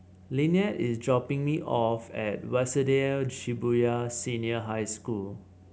lynnette is dropping me off at Waseda Shibuya Senior High School